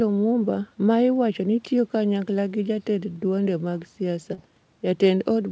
Limumba ma iwacho ni tiyo kanyakla gi jatend duonde mag siasa, jatend od